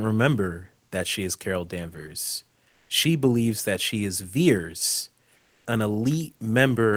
remember that she is Carol Danvers. She believes that she is Vers, an elite member